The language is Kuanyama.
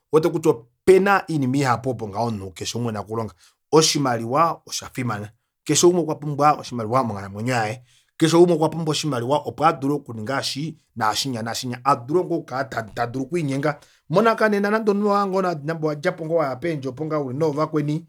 ouwete kutya opena oinima ihapu oyo ngaho omunhu keshe umwe ena okulonga oshimaliwa oshafimana keshe umwe okwapumbwa oshimaliwa monghalamwenyo yaye keshe umwe okwa pumbwa oshimaliwa opo adule okuninga eshi naashinya naashinya adule okukala ta- ta tadulu okwiinyenga monakanena nande omunhu nande owadjapo ngoo waya peendje opo ngaho uli noovakweni